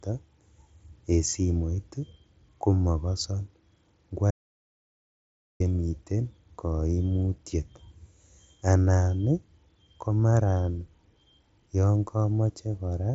en simoit komokoson , ngwany yemiten koimutiet? anan ii komaran yon komoche koraa